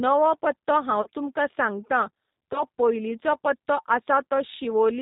नवो पत्तो हांव तुमकां सांगतां, पयलींचो पत्तो आसा तो शिवोलीमचो